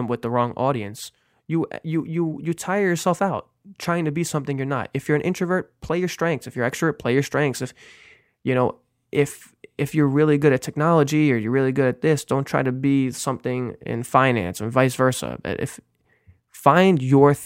up with the wrong audience, you eh, you you you tire yourself out trying to be something you're not. If you're an introvert, play your strengths. If you're extrovert, play your strengths. If you know, if if you're really good at technology or you're really good at this, don't try to be something in finance and vice versa. Eh, if find your